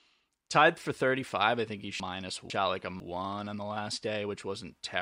tied for 35. I think he shot like a minus one on the last day, which wasn't